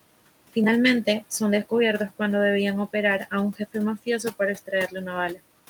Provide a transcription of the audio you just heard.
Finalmente, son descubiertos cuando debían operar a un jefe mafioso para extraerle una bala.